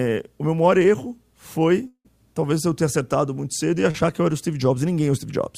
é, o meu maior erro foi talvez eu tenha acertado muito cedo e achar que eu era o Steve Jobs. E ninguém é o Steve Jobs.